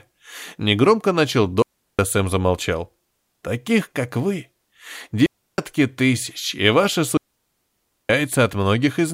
Негромко начал док, Сэм замолчал. Таких, как вы. Десятки тысяч, и ваша судьба отличается от многих из